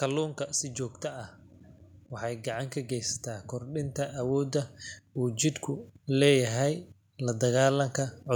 kalluunka si joogto ah waxay gacan ka geysataa kordhinta awoodda uu jidhku u leeyahay la-dagaallanka